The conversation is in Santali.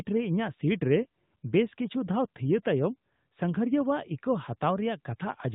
ᱨᱮ ᱤᱧᱟᱹᱜ ᱥᱤᱴ ᱨᱮ ᱵᱮᱥ ᱠᱤᱪᱷᱩ ᱫᱷᱟᱣ ᱛᱷᱤᱭᱟᱹ ᱛᱟᱭᱚᱢ ᱥᱟᱸᱜᱷᱟᱨᱤᱭᱟᱹᱣᱟᱜ ᱤᱠᱟᱹ ᱦᱟᱛᱟᱣ ᱨᱮᱭᱟᱜ ᱠᱟᱛᱷᱟ